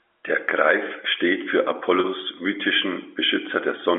Der Greif steht für Apollos mythischen Beschützer der Sonne